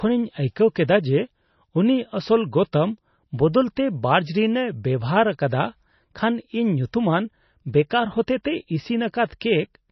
ᱡᱚᱠᱷᱚᱱᱤᱧ ᱟᱹᱭᱠᱟᱹᱣ ᱠᱮᱫᱟ ᱡᱮ ᱩᱱᱤ ᱟᱥᱚᱞ ᱜᱚᱛᱚᱢ ᱵᱚᱫᱚᱞ ᱛᱮ ᱵᱟᱨᱡᱽᱨᱤᱱᱮ ᱵᱮᱣᱦᱟᱨ ᱟᱠᱟᱫᱟ ᱠᱷᱟᱱ ᱤᱧ ᱧᱩᱛᱩᱢᱟᱱ ᱵᱮᱠᱟᱨ ᱦᱚᱛᱮᱛᱮ ᱤᱥᱤᱱ ᱟᱠᱟᱫ ᱠᱮᱠ